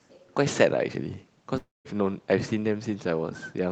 quite sad lah actually cause I've known I've seen them since I was young